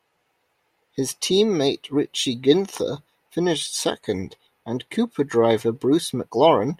His teammate Richie Ginther finished second and Cooper driver Bruce McLaren